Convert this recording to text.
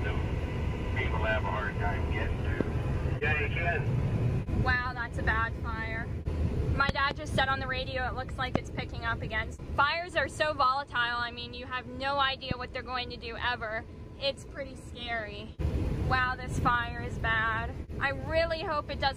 that people have a hard time getting to. Yeah, he can. Wow, that's a bad fire. My dad just said on the radio it looks like it's picking up again. Fires are so volatile, I mean, you have no idea what they're going to do ever. It's pretty scary. Wow, this fire is bad. I really hope it doesn't